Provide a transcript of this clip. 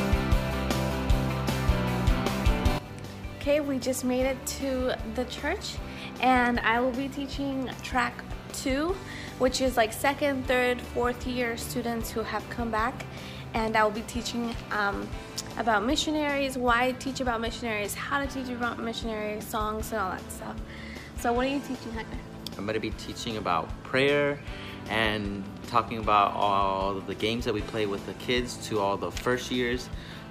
Okay, we just made it to the church and I will be teaching track two, which is like second, third, fourth year students who have come back. And I will be teaching um, about missionaries, why teach about missionaries, how to teach about missionaries, songs, and all that stuff. So what are you teaching, Hector? I'm going to be teaching about prayer and talking about all the games that we play with the kids to all the first years